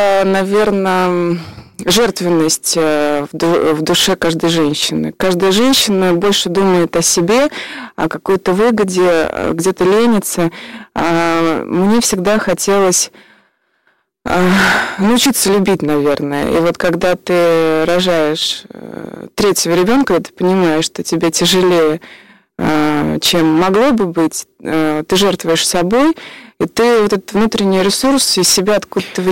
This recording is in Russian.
э, наверное, жертвенность э, в душе каждой женщины. Каждая женщина больше думает о себе, о какой-то выгоде, э, где-то ленится. А мне всегда хотелось э, научиться любить, наверное. И вот когда ты рожаешь третьего ребенка, ты понимаешь, что тебе тяжелее, чем могло бы быть, ты жертвуешь собой, и ты вот этот внутренний ресурс из себя откуда-то